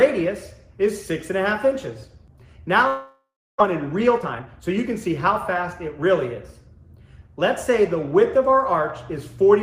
radius is 6.5 inches. Now one in real time so you can see how fast it really is. Let's say the width of our arch is 46